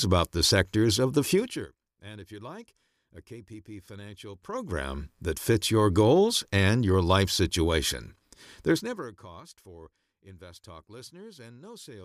about the sectors of the future. And if you would like, a KPP financial program that fits your goals and your life situation. There's never a cost for Invest Talk listeners and no sales